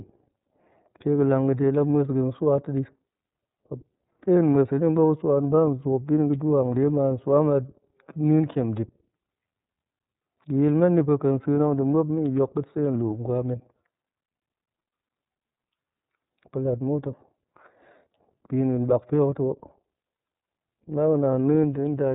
pe ga̱ langga̱de la mus ni ga̱ swa todi henyi tong boot ga̱ swani ba hen zoopi ga̱du hangga̱de ma hen swa ma ga̱ nien tiem dip, ga̱yil men di pa̱ ƙa̱nseenok ma̱ yok ƙa̱t se lu ngwa men pa̱ lat muk to, bi din bakpe hok tuho naga̱ na nien de nda